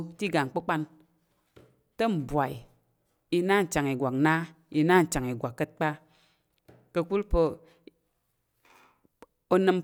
te iga n kpa̱rkpan. Te mbwai i na nchang ìgwak na, i na nchang ìgwak ka̱t kpa ka̱ kul pa̱ onəm